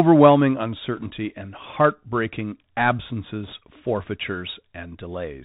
overwhelming uncertainty, and heartbreaking absences, forfeitures, and delays.